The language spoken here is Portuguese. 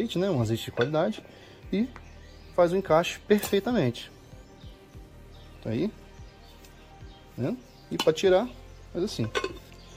né? Um azeite de qualidade e faz o encaixe perfeitamente. Tá aí? Né? E para tirar, faz assim.